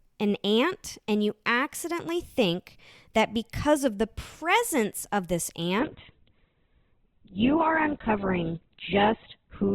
an ant and you accidentally think that because of the presence of this ant, you are uncovering just who